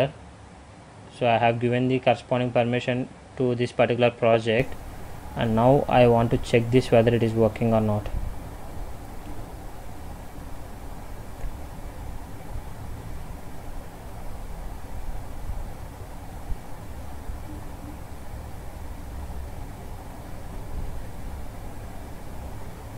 so I have given the corresponding permission to this particular project and now I want to check this whether it is working or not